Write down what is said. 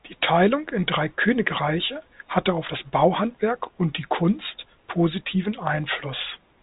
Die Teilung in drei Königreiche hatte auf das Bauhandwerk und die Kunst positiven Einfluss.